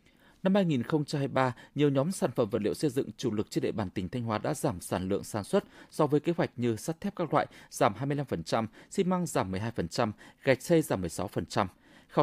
Năm 2023, nhiều nhóm sản phẩm vật liệu xây dựng chủ lực trên địa bàn tỉnh Thanh Hóa đã giảm sản lượng sản xuất so với kế hoạch như sắt thép các loại giảm 25%, xi măng giảm 12%, gạch xây giảm 16%. Khảo